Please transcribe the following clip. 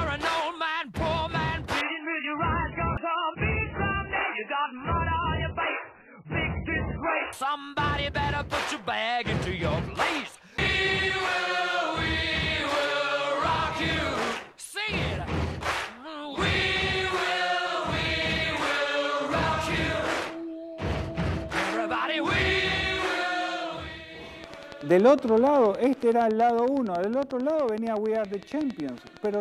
Somebody better put your bag into your place. will, we will rock you. Sing it. We will, we will rock you. Everybody, we will, we will. Del otro lado, este era el lado uno, del otro lado venía We Are the Champions, pero